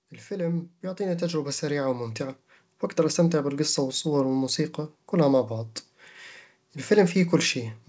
الفيلم يعطيني تجربة سريعة وممتعة، وأقدر أستمتع بالقصة والصور والموسيقى كلها مع بعض الفيلم فيه كل شي